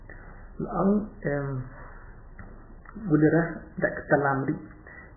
la om wula rej re'ka talab' riib'